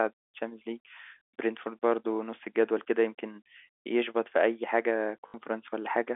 تشامبيونز ليج برينتفورد برضه نص الجدول كده يمكن يشبط في أي حاجة كونفرنس ولا حاجة